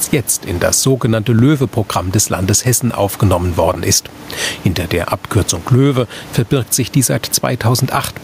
jetzt in das sogenannte Löwe-Programm des Landes Hessen aufgenommen worden ist. Hinter der Abkürzung Löwe verbirgt sich die seit 2008